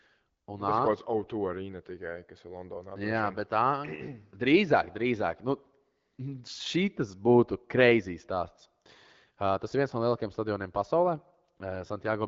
Un tas ir kaut kāds auto arīna tikai, kas ir Londonā. Jā, drošan. bet tā drīzāk, drīzāk. Nu, Šis būtu kreizīs stāsts. Tas ir viens no lielākajiem stadioniem pasaulē. Santiago